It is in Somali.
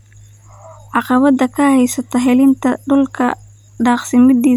Caqabadda ka haysata helitaanka dhul daaqsimeedku